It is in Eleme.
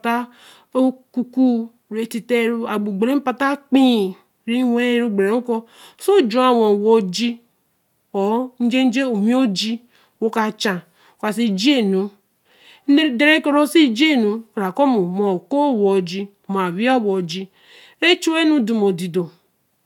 patta ocucuu re titteru agbo gbere patta akpee gbere ru ku sojo owa oji wo ka chen ē denre re ke ru si jinu, be chu nn̄o dor ma cle do